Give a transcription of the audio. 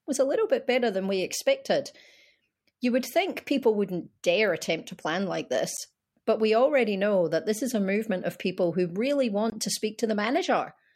was a little bit better than we expected. You would think people wouldn't dare attempt a plan like this, but we already know that this is a movement of people who really want to speak to the manager